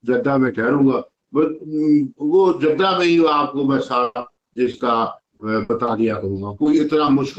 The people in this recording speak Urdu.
جدہ میں ٹھہروں گا وہ جدہ میں ہی آپ کو میں سارا جس کا بتا دیا کروں گا کوئی اتنا مشکل